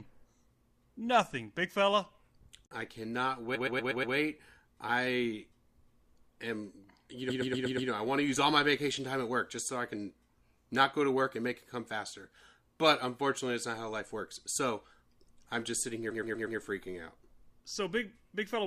nothing. Big fella. I cannot wait. I am, you know, I want to use all my vacation time at work just so I can not go to work and make it come faster. But unfortunately, it's not how life works. So I'm just sitting here freaking out so big big fella,